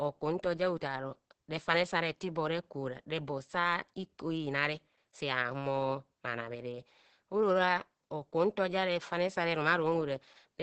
okuntaja otaoro refane sa reta ibore kora rebo sa iko inare sa ahumo bhanabhere orora oku ntoja refane sa rerumarum hora